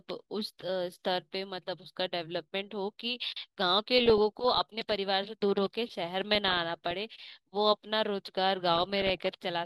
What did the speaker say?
उस अ, स्तर पे मतलब उसका डेवलपमेंट हो कि गांव के लोगों को अपने परिवार से दूर होके शहर में ना आना पड़े वो अपना रोजगार गांव में रहकर चला